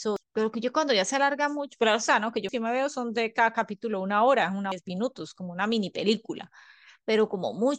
episodios. Pero que yo cuando ya se alarga mucho, pero o sea, ¿no? Que yo que yo me veo son de cada capítulo una hora, una 10 minutos, como una mini película. pero como mucho,